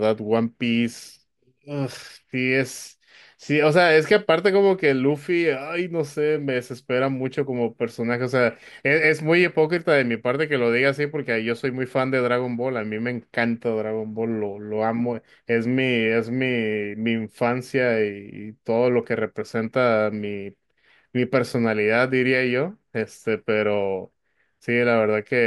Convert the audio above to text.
verdad, One Piece, ugh, sí es, sí, o sea, es que aparte como que Luffy, ay, no sé, me desespera mucho como personaje, o sea, es, es muy hipócrita de mi parte que lo diga así porque yo soy muy fan de Dragon Ball, a mí me encanta Dragon Ball, lo, lo amo. Es mi, es mi, mi infancia y, y todo lo que representa mi, mi personalidad, diría yo. Este, pero sí, la verdad